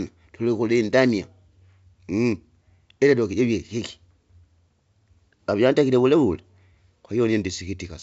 tulikulinya iledoki jivie kiki, avyandikile vulewule, kwahiyo une ndisikitika